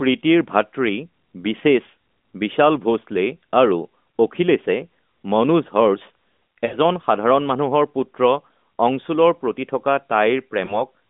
প্ৰীতিৰ ভাতৃ বিশেষ (বিশাল ভোঁসলে) আৰু অখিলেশে (মনোজ হৰ্ষ) এজন সাধাৰণ মানুহৰ পুত্ৰ অংশুলৰ প্ৰতি থকা তাইৰ প্ৰেমক